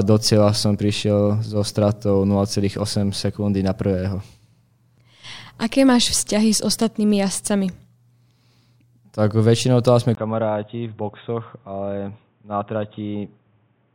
do cieľa som prišiel so stratou 0,8 sekundy na prvého. Aké máš vzťahy s ostatnými jazdcami? Tak väčšinou tam sme kamaráti v boxoch, ale na trati